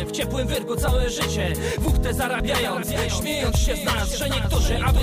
ciepłym wyrgu całe życie WT zarabiając, śmiejąc się z nas Że niektórzy, aby